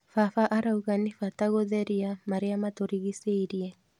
Baba arauga nĩ bata gũtheria marĩa matũrigicĩirie.